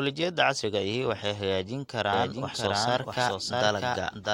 Tignoolajiyada casriga ahi waxay hagaajin karaan wax soo saarka dalagga.